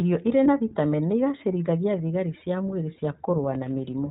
Irio irĩ na vitemeni nĩigacĩrithagia thigari cia mwĩrĩ cia kũrũa na mĩrimũ